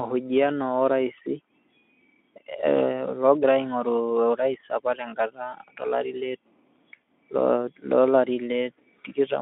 mahojiano orais ee logira aingo'ru orais apa tenkata tolari le tikitam